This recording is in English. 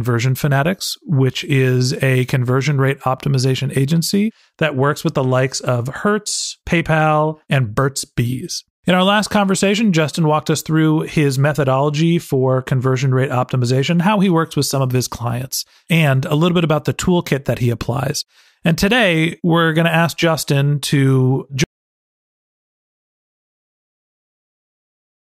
Conversion Fanatics, which is a conversion rate optimization agency that works with the likes of Hertz, PayPal, and Burt's Bees. In our last conversation, Justin walked us through his methodology for conversion rate optimization, how he works with some of his clients, and a little bit about the toolkit that he applies. And today, we're going to ask Justin to join